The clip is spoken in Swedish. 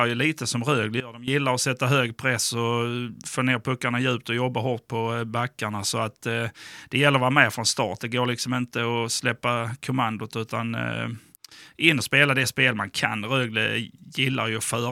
ju lite som Rögle gör. De gillar att sätta hög press och få ner puckarna djupt och jobba hårt på eh, backarna. Så att eh, det gäller att vara med från start. Det går liksom inte att släppa kommandot utan eh, in och spela det spel man kan. Rögle gillar ju att föra